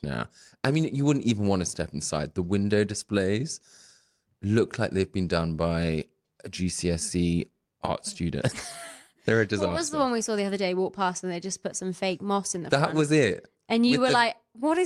now, I mean, you wouldn't even want to step inside. The window displays look like they've been done by a GCSE art student. They're a disaster. What was the one we saw the other day? Walk past and they just put some fake moss in the. That front. was it. And you With were the- like, "What